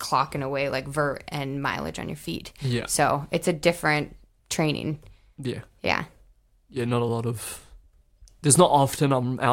clocking away like vert and mileage on your feet yeah so it's a different training yeah yeah yeah not a lot of there's not often i'm out